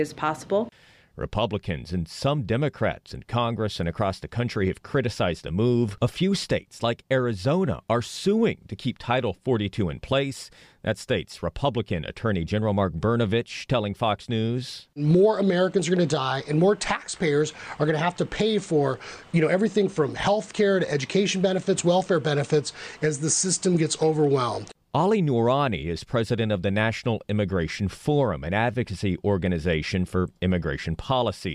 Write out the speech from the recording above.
as possible. Republicans and some Democrats in Congress and across the country have criticized the move. A few states, like Arizona, are suing to keep Title 42 in place. That state's Republican Attorney General Mark Brnovich telling Fox News. More Americans are going to die, and more taxpayers are going to have to pay for, you know, everything from health care to education benefits, welfare benefits, as the system gets overwhelmed. Ali Noorani is president of the National Immigration Forum, an advocacy organization for immigration policies.